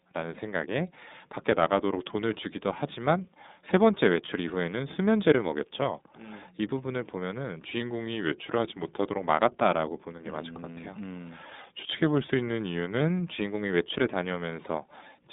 생각에 밖에 나가도록 돈을 주기도 하지만 세 번째 외출 이후에는 수면제를 먹였죠. 음. 이 부분을 보면은 주인공이 외출을 하지 못하도록 막았다라고 보는 게 맞을 것 음, 같아요. 음. 추측해 볼 수 있는 이유는 주인공이 외출에 다녀오면서